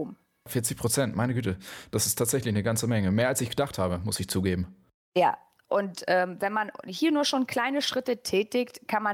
40 Prozent, meine Güte, das ist tatsächlich eine ganze Menge. Mehr als ich gedacht habe, muss ich zugeben. Ja, und ähm, wenn man hier nur schon kleine Schritte tätigt, kann man